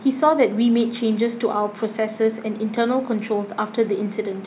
he saw that we made changes to our processes and internal controls after the incident